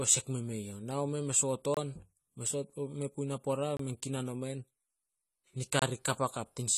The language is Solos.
bai sek me meyouh. Nao meh me soot, me soot me puh napora, be men kinan omen, nika ri kapakap tin